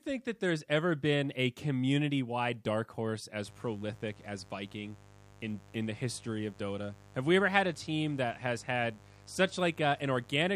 think that there's ever been a community wide dark horse as prolific as Viking? in in the history of Dota? Have we ever had a team that has had such like a, uh, an organic